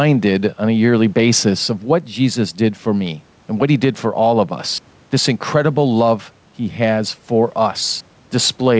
reminded on a yearly basis of what Jesus did for me and what he did for all of us. This incredible love he has for us, displayed